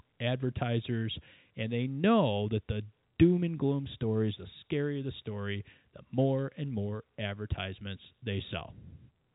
advertisers, and they know that the doom and gloom stories, the scarier the story, the more and more advertisements they sell.